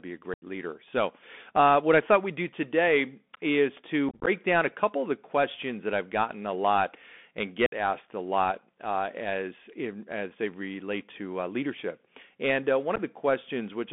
be a great leader. So, uh, what I thought we'd do today is to break down a couple of the questions that I've gotten a lot and get asked a lot uh, as in, as they relate to uh, leadership. And uh, one of the questions, which